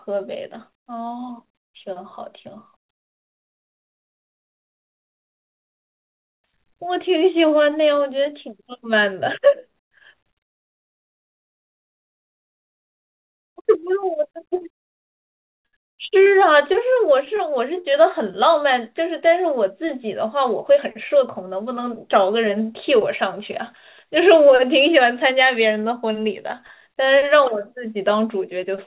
河北的，哦，挺好挺好。我挺喜欢的呀，我觉得挺浪漫的。是不是我是啊，就是我是我是觉得很浪漫，就是但是我自己的话，我会很社恐能不能找个人替我上去啊。就是我挺喜欢参加别人的婚礼的，但是让我自己当主角就